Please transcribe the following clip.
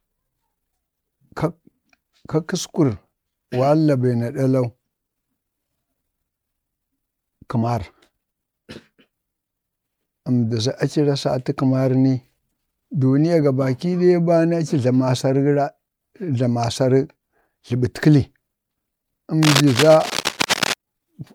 iiskur walla bee na blau, kəmar. Ɛmdi za aci rasatə kəmar ni, duniya gabaki ɗaya ɓa ni aci Jlamə asarak rayuwa jləbətkəli, əndi za